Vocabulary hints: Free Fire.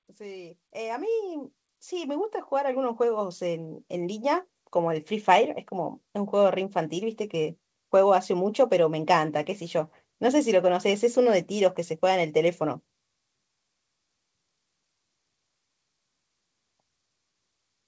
Sí. Eh, a mí, sí, me gusta jugar algunos juegos en, en línea, como el Free Fire. Es como un juego re infantil, ¿viste? Que juego hace mucho, pero me encanta, qué sé yo. No sé si lo conoces, es uno de tiros que se juega en el teléfono.